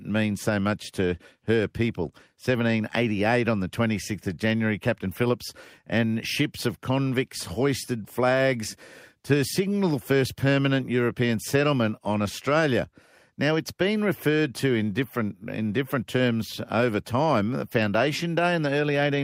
mean so much to her people. 1788 on the 26th of January, Captain Phillips and ships of convicts hoisted flags to signal the first permanent European settlement on Australia. Now it's been referred to in different in different terms over time. Foundation Day in the early